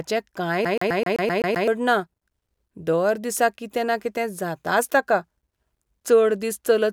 कांयच धड ना, दर दिसा कितें ना कितें जाताच ताका, चड दीस चलतसो